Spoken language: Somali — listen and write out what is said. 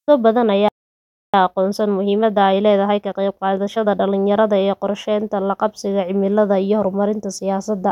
Dawlado badan ayaa aqoonsan muhiimada ay leedahay ka qaybqaadashada dhalinyarada ee qorshaynta la qabsiga cimilada iyo horumarinta siyaasada.